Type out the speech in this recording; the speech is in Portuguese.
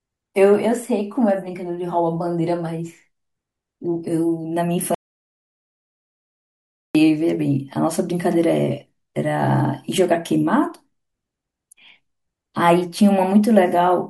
Eu, eu sei como é brincadeira de rouba-bandeira, mas eu, eu, na minha infância, Porque, veja bem, a nossa brincadeira é- era ir jogar queimada Aí tinha uma muito legal,